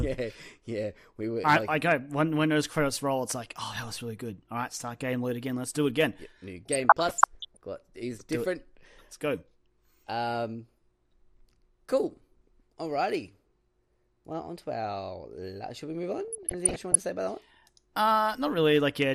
yeah, we were. I, like, I go when when those credits roll, it's like, oh, that was really good. All right, start game, load again. Let's do it again. new game plus is different. It. Let's go. Um, cool. Alrighty. Well, on twelve. Should we move on? Anything else you want to say about that one? Uh, not really. Like, yeah,